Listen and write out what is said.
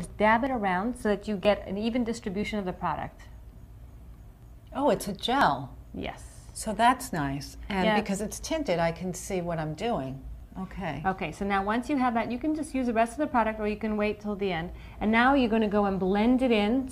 just dab it around so that you get an even distribution of the product. Oh, it's a gel. Yes. So that's nice. And yeah. because it's tinted, I can see what I'm doing. Okay. Okay, so now once you have that, you can just use the rest of the product or you can wait till the end. And now you're going to go and blend it in